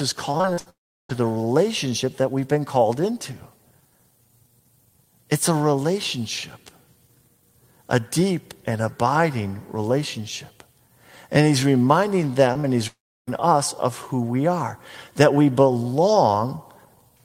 is calling us the relationship that we've been called into. It's a relationship, a deep and abiding relationship. And he's reminding them and he's us of who we are, that we belong